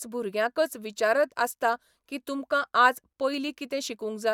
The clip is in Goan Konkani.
भुरग्यांकच विचारत आसता की तुमकां आज पयलीं कितें शिकूंक